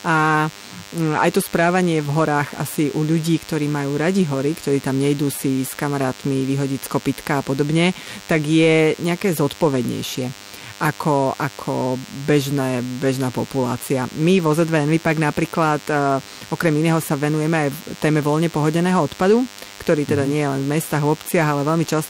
A mm, aj to správanie v horách asi u ľudí, ktorí majú radi hory, ktorí tam nejdú si s kamarátmi vyhodiť z kopytka a podobne, tak je nejaké zodpovednejšie ako, ako bežné, bežná populácia. My vo ZVN Vipak napríklad e, okrem iného sa venujeme aj téme voľne pohodeného odpadu, ktorý teda mhm. nie je len v mestách, v obciach, ale veľmi často často